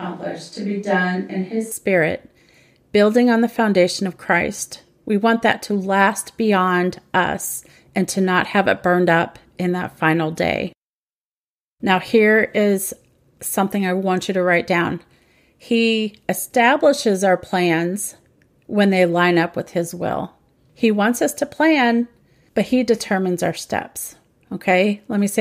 accomplish, to be done in His Spirit, building on the foundation of Christ. We want that to last beyond us and to not have it burned up in that final day. Now, here is something I want you to write down. He establishes our plans when they line up with His will. He wants us to plan, but He determines our steps. Okay, let me say